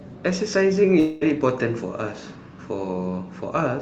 exercising very important for us for for us